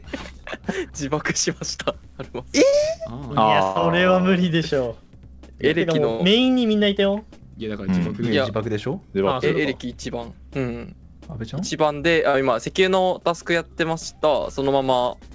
自爆しましたえー、いやそれは無理でしょうエレキのメインにみんないたよいやだから自爆、自爆でしょエレキ一番うん阿部ちゃん一番であ今石油のタスクやってましたそのまま